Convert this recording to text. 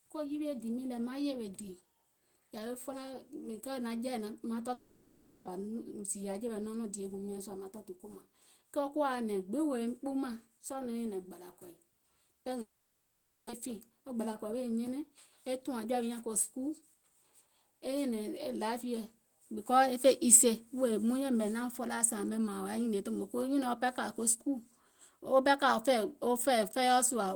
Ko yiwie dìì miìŋ, maŋ yèwè dìì yȧwi felaa wɛɛ̀ yɔ because è naŋ jɛi naŋ tɔ̀ɔ̀tù dòȧ zììyȧ jɛ̀wɛ̀ nɔɔnɔŋ dièguùŋ miɔ̀ŋ sùȧ maŋ tɔ̀ɔ̀tù kòmaŋ, kɛɛ wo kuwȧ wa nɛ̀ŋ gbiŋ wèè woim kpuumȧŋ sɔɔ̀ nɔŋ e nyɛ̀nɛ̀ŋ gbȧlȧ kɔ̀ì pangȧȧ living, e gbȧlȧ kɔ̀ì lii è nyɛnɛŋ e tùȧŋ jɔ̀ȧ wi nyȧŋ ko school, e nyɛ̀nɛ̀ŋ e life wiɛ̀ because e fè easy, muŋ yɛ̀mɛ̀ naȧŋ felaa sȧȧmɛ mȧȧŋ wò yaȧ nyìnìè tòmò kui nyùnɔ̀ɔŋ ɓɛɛ kȧ ko school wo ɓɛɛ kȧ fɛiɔ̀ wo kpɛɛyɛ̀